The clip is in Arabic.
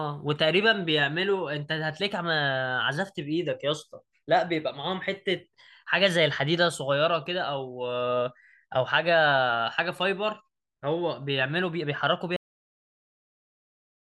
وتقريبا بيعملوا انت هتلاقيك عم عزفت بإيدك يا اسطى لا بيبقى معاهم حتة حاجة زي الحديدة صغيرة كده او او حاجة حاجة فايبر هو بيعملوا بي... بيحركوا بيها